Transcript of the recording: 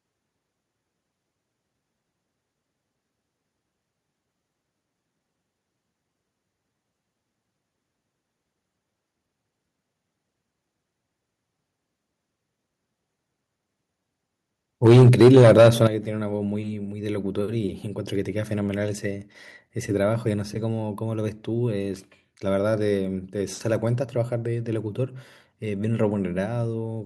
Uy, increíble, la verdad, suena que tiene una voz muy, muy de locutor y encuentro que te queda fenomenal ese, ese trabajo. Yo no sé cómo, cómo lo ves tú, es, la verdad te, te sale a cuentas trabajar de, de locutor, eh, bien remunerado,